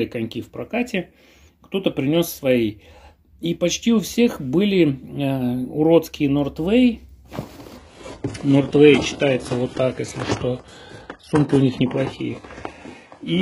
коньки в прокате кто-то принес свои. И почти у всех были э, уродские Нортвей. Нортвей читается вот так, если что. Сумки у них неплохие. И